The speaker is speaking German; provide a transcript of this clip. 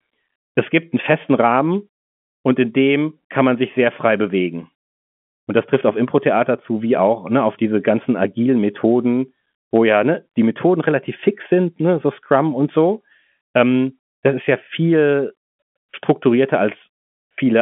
Es gibt einen festen Rahmen und in dem kann man sich sehr frei bewegen. Und das trifft auf Impro-Theater zu, wie auch ne, auf diese ganzen agilen Methoden, wo ja ne, die Methoden relativ fix sind, ne, so Scrum und so. Ähm, das ist ja viel strukturierter als viele